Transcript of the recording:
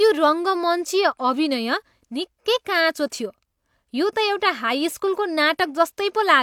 त्यो रङ्गमञ्चिय अभिनय निकै काँचो थियो। यो त एउटा हाई स्कुलको नाटक जस्तै पो